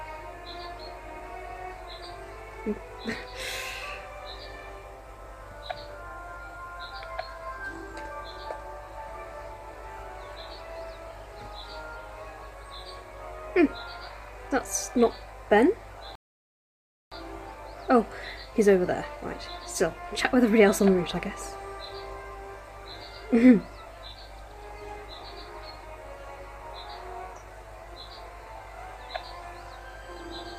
That's not Ben? Oh, he's over there. Right, still. Chat with everybody else on the route, I guess. Mm-hmm.